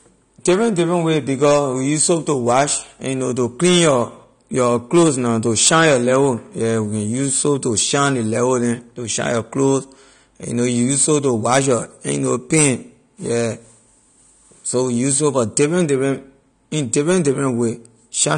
different different way because we use soap to wash you know to clean your your clothes na to shine your level yeah we can use soap to shine ley level neh to shine your clothes you know you use soap to wash your you know pan yeah so we use soap for different different in different different way shining